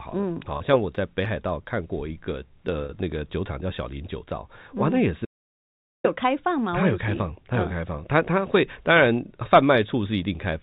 哈，嗯，好像我在北海道看过一个呃那个酒厂叫小林酒造，哇，那也是，有开放吗？它有开放，它有开放，它它会，当然贩卖处是一定开